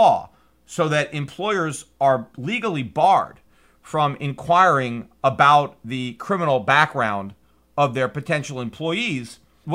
law so that employers are legally barred from inquiring about the criminal background of their potential employees, what